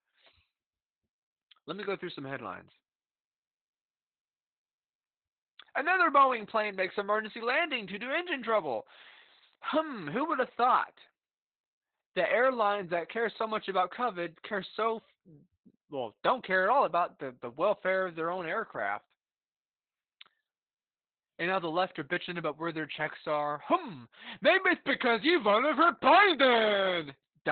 Let me go through some headlines. Another Boeing plane makes emergency landing due to engine trouble. Hmm, who would have thought? the airlines that care so much about COVID care so well don't care at all about the, the welfare of their own aircraft. And now the left are bitching about where their checks are. Hmm, maybe it's because you voted for Biden,